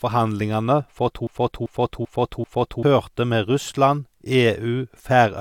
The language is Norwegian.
forhandlingane for førte med Russland, EU,